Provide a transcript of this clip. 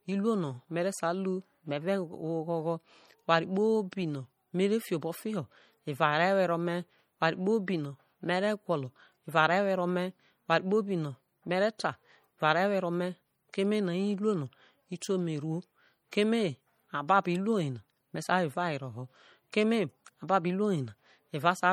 iruo no̠ mere sa lu me ve we ogho̠gho̠, oware kpobi no̠ mere fio obo fiho evarewere ome̠, oware kpobi no̠ mere gwolo evarewere omo oware kpobi no̠ me̠ re̠ ta evare were ome̠ ke me no iruo no ite ome eruo keme ababo̠ iruo yena me̠ sai wo evawero ho keme ababo̠ iruo yena eva sai